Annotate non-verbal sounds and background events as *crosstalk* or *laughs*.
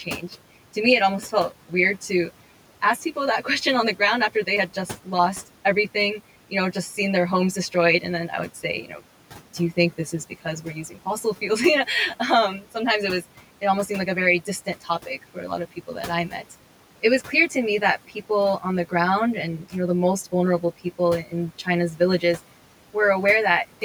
change? To me, it almost felt weird to ask people that *laughs* question on the ground after they had just lost everything, you know, just seen their homes destroyed. And then I would say, you know, do you think this is because we're using fossil *laughs* fuels? you know, um, sometimes it was, it almost seemed like a very distant topic for a lot of people that I met. It was clear to me that people on the ground and you know the most vulnerable people in China's villages were aware that